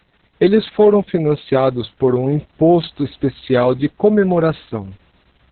Eles foram financiados por um imposto especial de comemoração.